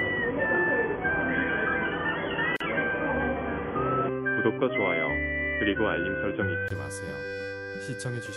구독과 좋아요, 그리고 알림 설정 잊지 마세요. 시청해주셔서